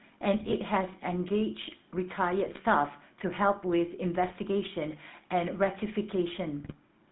and it has engaged retired staff to help with investigation and rectification